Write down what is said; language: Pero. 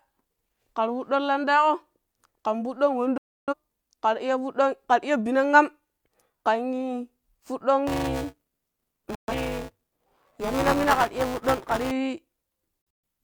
ƙar fuddon landaaƙo ƙen fuɗɗon wandoo kar iya fudoni kar iya bina̱n am ƙen fuddonii ya mina-mina ƙar iya fuɗɗon kar i